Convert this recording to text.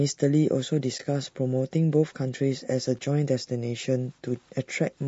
Mister lee also discussed promoting both countries as A joint destination to attract